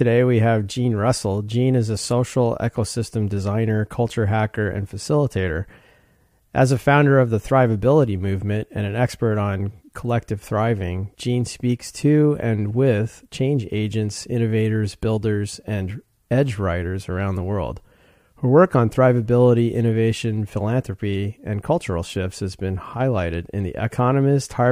today, we have Jean Russell. Jean is a social ecosystem designer, culture hacker, and facilitator. As a founder of the Thrivability movement and an expert on collective thriving, Gene speaks to and with change agents, innovators, builders, and edge writers around the world. Her work on thrivability, innovation, philanthropy, and cultural shifts has been highlighted in The Economist, Harvard